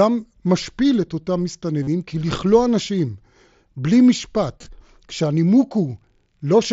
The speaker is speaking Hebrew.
משפיל את אותם מסתננים, כי לכלוא אנשים בלי משפט, כשהנימוק הוא לא